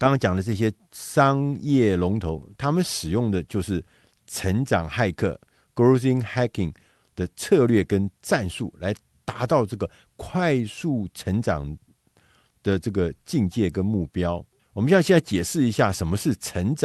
刚刚讲的这些商业龙头，他们使用的就是成长骇客 （growing hacking） 的策略跟战术，来达到这个快速成长的这个境界跟目标。我们现在解释一下什么是成